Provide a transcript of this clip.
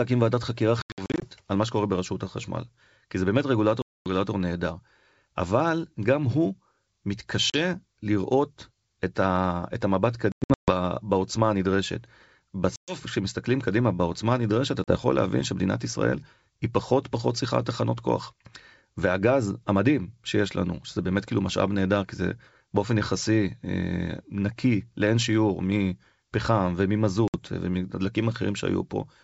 להקים ועדת חקירה חיובית על מה שקורה ברשות החשמל. כי זה באמת רגולטור רגולטור נהדר. אבל גם הוא מתקשה לראות את, ה, את המבט קדימה ב, בעוצמה הנדרשת. בסוף כשמסתכלים קדימה בעוצמה הנדרשת אתה יכול להבין שמדינת ישראל היא פחות פחות צריכה תחנות כוח. והגז המדהים שיש לנו שזה באמת כאילו משאב נהדר כי זה באופן יחסי אה, נקי לאין שיעור מפחם וממזוט ומדלקים אחרים שהיו פה.